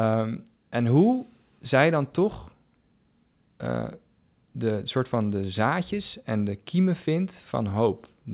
Ehm, en hoe zij dan toch uh, de soort van de zaadjes en de kiemen vindt van hoop. Dus